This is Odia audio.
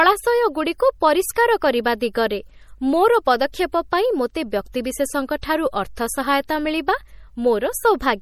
ଜଳାଶୟଗୁଡ଼ିକୁ ପରିଷ୍କାର କରିବା ଦିଗରେ ମୋର ପଦକ୍ଷେପ ପାଇଁ ମୋତେ ବ୍ୟକ୍ତିବିଶେଷଙ୍କଠାରୁ ଅର୍ଥ ସହାୟତା ମିଳିବା ମୋର ସୌଭାଗ୍ୟ।